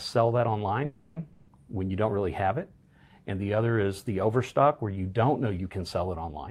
sell that online when you don't really have it and the other is the overstock where you don't know you can sell it online